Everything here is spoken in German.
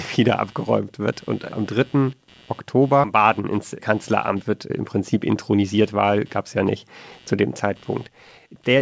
wieder abgeräumt wird. Und am 3. Oktober von Baden ins Kanzleramt, wird im Prinzip intronisiert, Wahl gab es ja nicht zu dem Zeitpunkt. Der